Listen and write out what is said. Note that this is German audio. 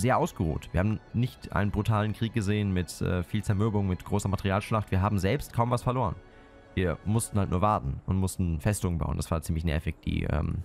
sehr ausgeruht. Wir haben nicht einen brutalen Krieg gesehen mit äh, viel Zermürbung, mit großer Materialschlacht. Wir haben selbst kaum was verloren. Wir mussten halt nur warten und mussten Festungen bauen. Das war ziemlich nervig. Die ähm,